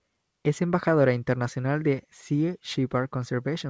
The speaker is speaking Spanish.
Es embajadora internacional de Sea Shepherd Conservation